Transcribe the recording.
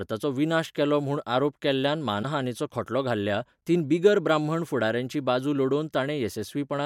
भारताचो विनाश केलो म्हूण आरोप केल्ल्यान मानहानेचो खटलो घाल्ल्या, तीन बिगर ब्राह्मण फुडाऱ्यांची बाजू लडोवन ताणे येसस्वीपणान